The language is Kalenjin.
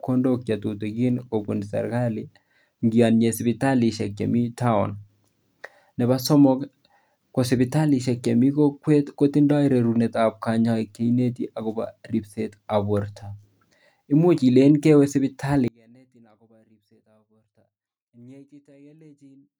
chepkondok chetuten kobun serikalit ngeanye sibitalishek Chemiten town Nebo somok ko sibitalishek chemi kokwet kotindo rerunet ab kanyaiset akobo ribset ab borta imuch Ile kewe sibitali akonetin akobo ribset ab borta ako yeitite kelenjini